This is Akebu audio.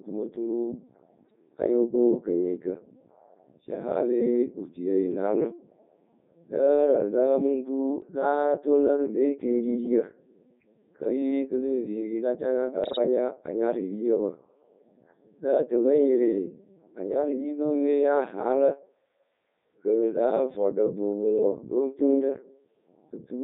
kuŋ oturu ya yóo ko kɨnyɩɩkǝ. fiahaa lée yee otuyǝ yɨ naanɨ Lǝ́ǝ rǝŋ lǝ mɨ ŋ ru láa toŋ lǝ rɨ lě ekeeririyǝ Kǝ́ ye yee kɨ le pee ri la caka kɨ la pa nya anyarɨpiyǝ wǝ. Lǝ́ǝ tɨ mɨ ŋ yɩrɩ anyarɨpii le eyǝ we yáa haa lǝ Kɨ lǎ vɔɔɖǝ bo poŋ wɔɔ, lóo toŋ lǝ Oturu